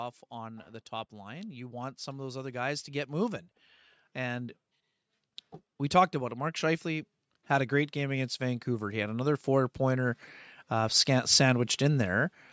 on the top line, you want some of those other guys to get moving. And we talked about it. Mark Scheifele had a great game against Vancouver. He had another four pointer uh, sandwiched in there.